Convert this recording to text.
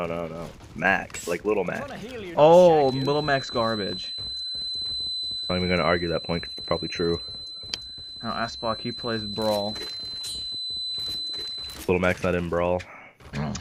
no, no. Mac, like Little Mac. Oh, Little Mac's garbage. I'm not even gonna argue that point. It's probably true. Now Asbach, he plays Brawl. Little Mac's not in Brawl. Mm,